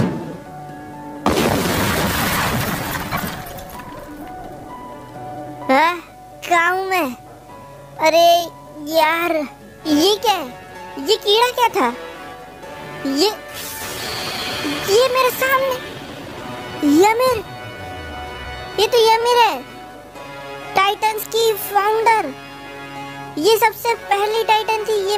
हाँ, अरे यार ये क्या है ये कीड़ा क्या था ये ये मेरे सामने ये मेरे ये तो ये मेरे टाइटंस की फाउंडर ये सबसे पहली टाइटन थी ये